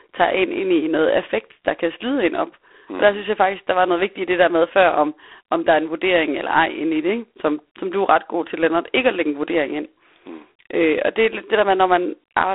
tager ind, ind i noget affekt, der kan slide ind op. Mm. Og der mm. synes jeg faktisk, der var noget vigtigt i det der med før, om, om der er en vurdering eller ej ind i det, ikke? Som, som du er ret god til, Lennart, ikke at lægge en vurdering ind. Mm. Øh, og det er lidt det der med, når man arbejder